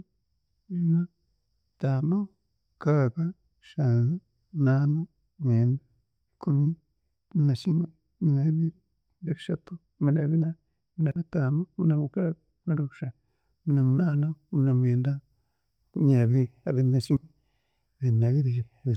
Bina, Taano, Kaaga, Shanju, Naana, Mwenda, Ikumi, Kuminakimwe, Kuminabiiri, Kuminabishatu, Kuminabina, Kuminabitaano, Kuminamukaaga, Kuminamushanju, Kuminamunaana, Kuminamwenda, Makumyabiri, Abirinakimwe, Abirinabibiri,